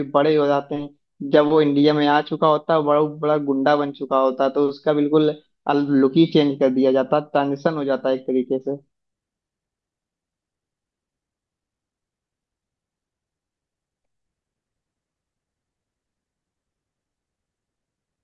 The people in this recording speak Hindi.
बड़े हो जाते हैं जब वो इंडिया में आ चुका होता है बड़ा बड़ा गुंडा बन चुका होता है तो उसका बिल्कुल लुक ही चेंज कर दिया जाता है ट्रांजिशन हो जाता है एक तरीके से